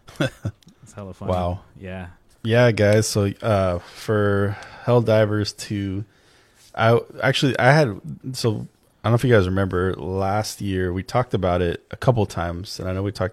it's hella fun. Wow. Yeah. Yeah, guys. So uh, for Divers two, I actually I had so I don't know if you guys remember last year we talked about it a couple times, and I know we talked